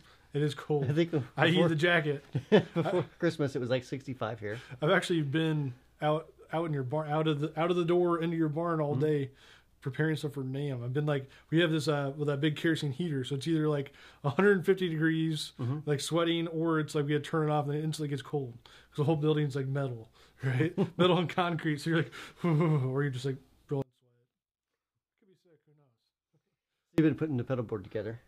It is cold. I think before, I need the jacket. before I, Christmas, it was like 65 here. I've actually been out out in your barn, out of the out of the door into your barn all mm-hmm. day preparing stuff for NAMM. I've been like, we have this uh, with that big kerosene heater, so it's either like 150 degrees, mm-hmm. like sweating, or it's like we had to turn it off and it instantly gets cold because the whole building's like metal, right? metal and concrete, so you're like, or you're just like rolling sweat. could be sick. Who knows? so you've been putting the pedal board together.